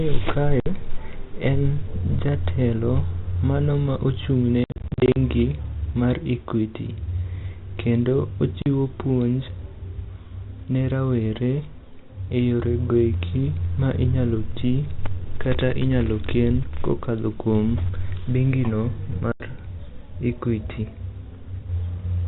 kae en jatelo mano ma ochung'ne bengi mar Equity, kendo ochiwo puonj ne rowere e yorego eki ma inyalo ti kata ma inyalo ken kokadho kuom bengi no mar equity.